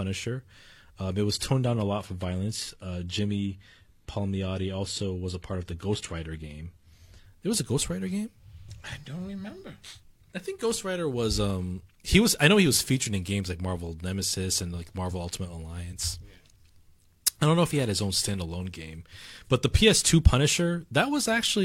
Punisher. Um, it was toned down a lot for violence. Uh, Jimmy Palmiotti also was a part of the Ghost Rider game. There was a Ghost Rider game. I don't remember. I think Ghost Rider was um he was I know he was featured in games like Marvel Nemesis and like Marvel Ultimate Alliance. I don't know if he had his own standalone game, but the PS2 Punisher that was actually